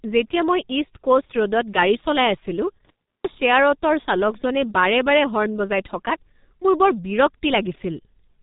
যেতিয়া মই East Coast ৰোডত গাড়ী চলাই আছিলো শ্বেয়াৰ অটোৰ চালকজনে বাৰে বাৰে হৰ্ণ বজাই থকাত মোৰ বৰ বিৰক্তি লাগিছিল।